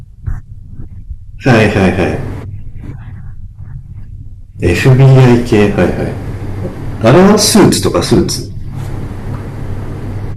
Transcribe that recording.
はいはいはい FBI 系はいはいあれはスーツとかスーツ。